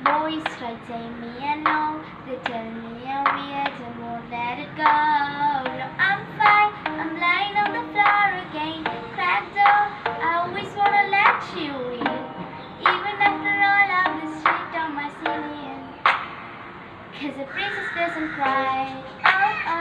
Boys try to tame me and no, They tell me I'm weird and won't let it go No, I'm fine, I'm lying on the floor again Cracked door, I always wanna let you in Even after all of this shit on my ceiling Cause a princess doesn't cry